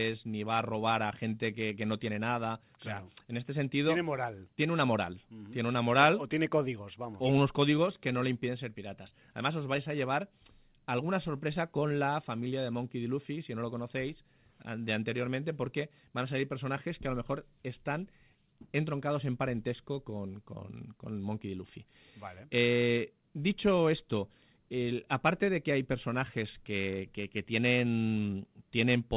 ni va a robar a gente que, no tiene nada. O sea, en este sentido. Tiene moral. Tiene una moral. Tiene una moral. O, tiene códigos, vamos. O unos códigos que no le impiden ser piratas. Además, os vais a llevar alguna sorpresa con la familia de Monkey D. Luffy, si no lo conocéis de anteriormente, porque van a salir personajes que a lo mejor están entroncados en parentesco con, con, con Monkey D. Luffy. Vale. Eh, dicho esto aparte de que hay personajes que, tienen,